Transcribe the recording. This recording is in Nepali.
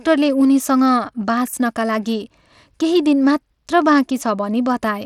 डाक्टरले उनीसँग बाँच्नका लागि केही दिन मात्र बाँकी छ भनी बताए।